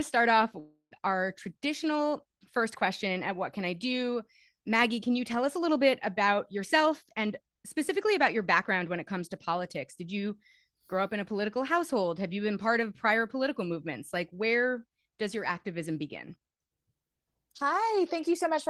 start off our traditional first question at What Can I Do? Maggie, can you tell us a little bit about yourself and specifically about your background when it comes to politics? Did you grow up in a political household? Have you been part of prior political movements? Like, where does your activism begin? Hi, thank you so much for